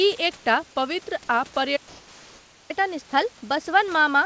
एकटा पवित्र आ पर्यटन स्थल 'बसवन मामा' के